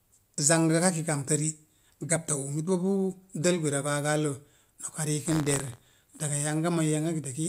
zangəkaki kamtə ri', gapta oomit boo pu dəl gwera gwagaallə. Noka riik n der daga yanga, mo̱o̱ ii yanga kitaki